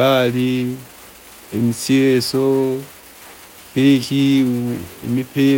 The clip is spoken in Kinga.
jahabari, imisyeso, kiki, uvu- imipira